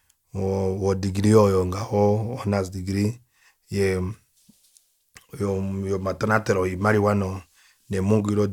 woo wo degree oyo ngaho honors degree yee matonatelo oimaliwa neemungulilo